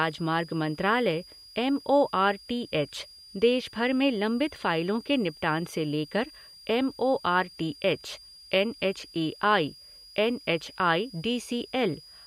राजमार्ग मंत्रालय M O R T H देशभर में लंबित फ़ाइलों के निपटान से लेकर M O R T H, N H A I, N H I D C L,